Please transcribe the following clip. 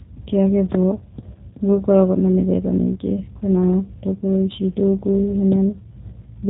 kĩagethwo nĩgũkoragwo na mĩthemba mĩingĩ, kwina ĩtũngũrũ ici ndungu nene, iria